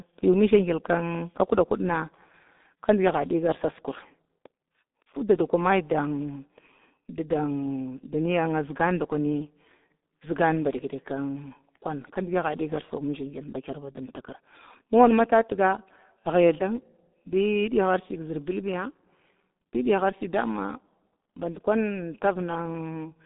yu migagil kakuda kudua kadgi agga digars sukura ko dadkana ammy diniyya zəgan dakwi aniga ba zəgan ba dikdaka kunna kadgi a digars sukura dimtakir kuna matatiga ghida bi digarsi zər bilmya bi digarsi dama bankwun taunan